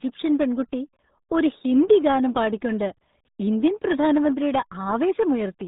Egyptian പെൺകുട്ടി ഒരു ഹിന്ദി ഗാനം പാടിക്കൊണ്ട് ഇന്ത്യൻ പ്രധാനമന്ത്രിയുടെ ആവേശം ഉയർത്തി.